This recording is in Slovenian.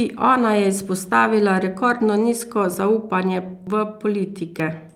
ona je izpostavila rekordno nizko zaupanje v politike.